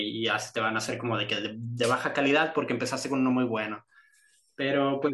ya se te van a hacer como de que de, de baja calidad porque empezaste con uno muy bueno. Pero